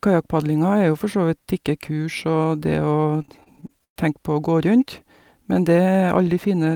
kajakkpadlinga er jo forsåvidt ikke kurs og det å t tenke på å gå rundt, men det er alle de fine